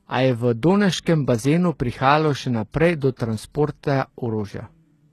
a je v Doneškem bazenu prihajalo še naprej do transporta orožja.